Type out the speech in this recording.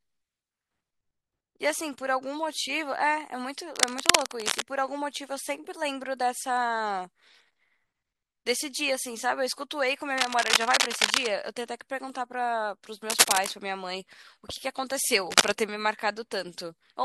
E assim, por algum motivo, é, é muito, é muito louco isso. E por algum motivo eu sempre lembro dessa desse dia, assim, sabe? Eu escuto Ei como a minha memória já vai pra esse dia. Eu tenho até que perguntar para os meus pais, pra minha mãe, o que que aconteceu pra ter me marcado tanto.